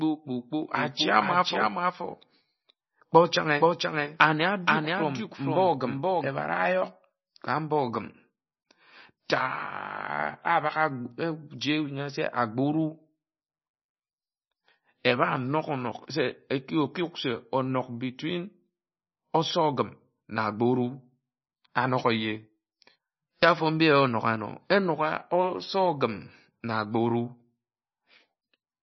kpó ache ama áfo kpó changhe ane aduk from mba ogim ebara áyók ka mba ogim tah. ábák nji ebin̄ a se Agbor oru eba nōk- ōnọk eki yuk se onok between ȯsȯ ogim na Agbor oru ānōk éye ka ofu mbi ónók ano enók ga ōso ogim na Agbor oru.